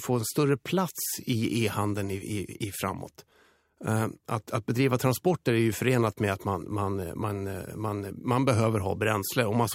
få en större plats i e-handeln i, i, i framåt. Eh, att, att bedriva transporter är ju förenat med att man, man, man, eh, man, man behöver ha bränsle. Om man